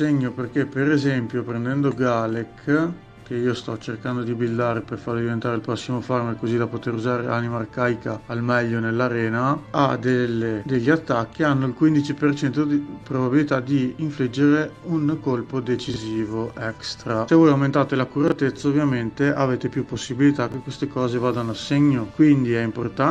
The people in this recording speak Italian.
segno perché per esempio prendendo Galec che io sto cercando di buildare per farlo diventare il prossimo farmer così da poter usare anima arcaica al meglio nell'arena, ha delle, degli attacchi, hanno il 15% di probabilità di infliggere un colpo decisivo extra. Se voi aumentate l'accuratezza ovviamente avete più possibilità che queste cose vadano a segno, quindi è